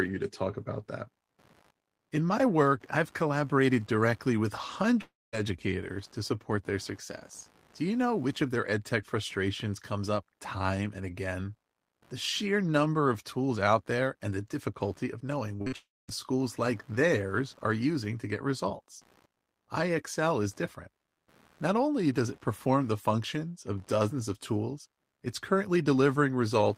you to talk about that in my work, I've collaborated directly with hundreds educators to support their success. Do you know which of their edtech frustrations comes up time and again? The sheer number of tools out there and the difficulty of knowing which schools like theirs are using to get results. IXL is different. Not only does it perform the functions of dozens of tools, it's currently delivering results